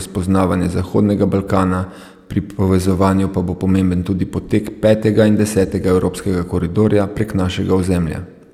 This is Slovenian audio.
poznavanje zahodnega Balkana, pri povezovanju pa bo pomemben tudi potek petega in desetega evropskega koridorja prek našega ozemlja.